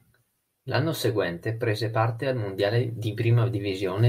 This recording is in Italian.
L'anno seguente prese parte al mondiale di Prima Divisione